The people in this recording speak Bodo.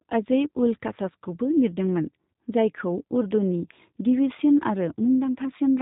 अजैब उल कसासखौबो लिरदोंमोन, जायखौ उर्दुनि गिबिसिन आरो मुंदांखासिन